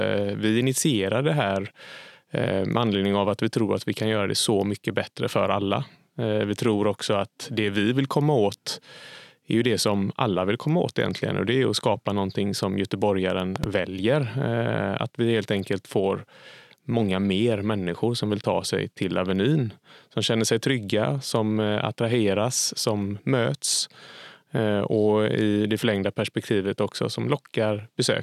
eh, vi initierar det här med anledning av att vi tror att vi kan göra det så mycket bättre för alla. Vi tror också att det vi vill komma åt är ju det som alla vill komma åt egentligen och det är att skapa någonting som göteborgaren väljer. Eh, att vi helt enkelt får många mer människor som vill ta sig till Avenyn. Som känner sig trygga, som eh, attraheras, som möts eh, och i det förlängda perspektivet också som lockar besökare